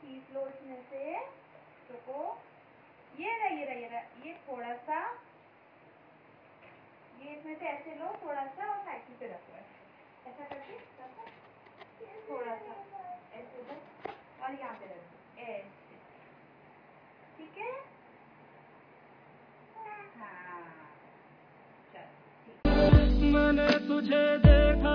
piece लो इसमें से रुको तो ये रहा ये रहा ये रहा ये थोड़ा सा ये इसमें से ऐसे लो थोड़ा सा और साइकिल पे रखो थोड़ा सा ऐसे तक और यहाँ पे रख ऐसे ठीक है हाँ, मैंने तुझे देखा